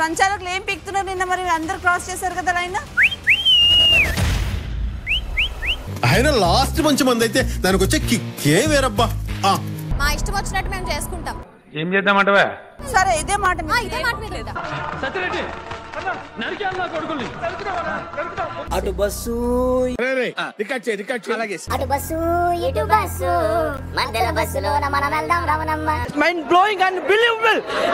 సంచాలకులు ఏం పిక్తున్నారు నిన్న మరి అందరు క్రాస్ చేశారు కదా ఆయన ఆయన లాస్ట్ మంచి మంది అయితే దానికి వచ్చే కిక్కే వేరబ్బా మా ఇష్టం వచ్చినట్టు మేము చేసుకుంటాం ఏం చేద్దామంటవా సరే ఇదే మాట ఇదే మాట మీద అటు బస్సు బస్సులో మైండ్ అండ్